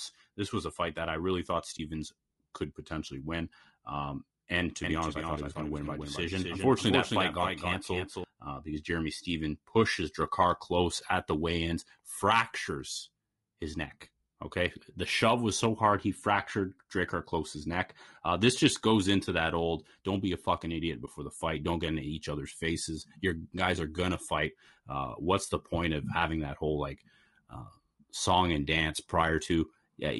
This was a fight that I really thought Stevens could potentially win. Um, and to be honest, I thought he was going to win by decision. Unfortunately, that fight got canceled uh, because Jeremy Stevens pushes Drakkar Klose at the weigh-ins, fractures his neck. Okay, the shove was so hard he fractured Klose his neck. Uh, this just goes into that old "don't be a fucking idiot before the fight. Don't get into each other's faces. Your guys are gonna fight. Uh, what's the point of having that whole like uh, song and dance prior to? Yeah,